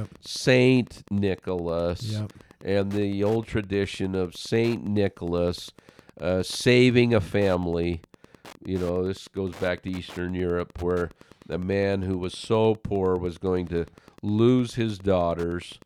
Saint Nicholas. Yep. And the old tradition of Saint Nicholas uh, saving a family. You know, this goes back to Eastern Europe where a man who was so poor was going to lose his daughters